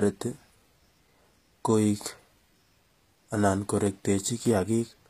tareti koek anan korektechi kiakik